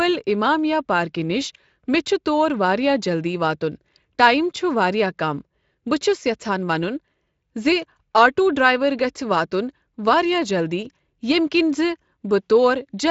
بل امامیا پارکہِ نِش مےٚ چھُ تور واریاہ جلدی واتُن ٹایِم چھُ واریاہ کم۔ بہٕ چھس یژھان ونُن زِ آٹوٗ دڑایور گژھِہ واتُن واریاہ جلدی ییٚمہِ کِنۍ زِ بہٕ تور